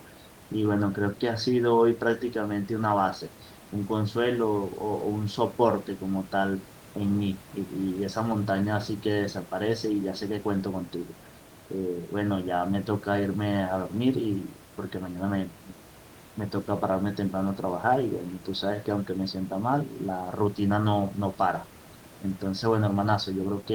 Y bueno, creo que ha sido hoy prácticamente una base, un consuelo o, o un soporte como tal en mí. Y, y esa montaña así que desaparece y ya sé que cuento contigo. Eh, bueno, ya me toca irme a dormir y porque mañana me me toca pararme temprano a trabajar y bueno, tú sabes que aunque me sienta mal, la rutina no, no para. Entonces, bueno, hermanazo, yo creo